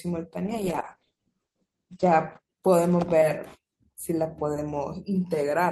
simultánea, ya, ya podemos ver si la podemos integrar,